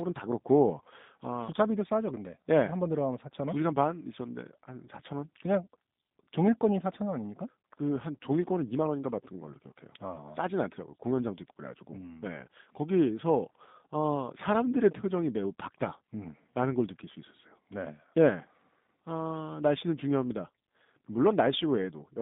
다 그렇고. 어, 주차비도 싸죠, 근데. 예. 한 번 들어가면 4천원 2시간 반 있었는데 한 4,000원? 그냥 종일권이 4,000원 아닙니까? 그한 종일권은 2만 원인가 받던 걸로 기억해요. 아. 싸진 않더라고요. 공연장도 있고 그래가지고. 음. 네. 거기서 어, 사람들의 표정이 매우 밝다라는 음. 걸 느낄 수 있었어요. 네. 예. 아, 날씨는 중요합니다. 물론 날씨 외에도